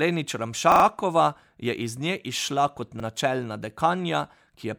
Kalenić Ramšakova je iz nje izšla kot načelna dekanja, ki je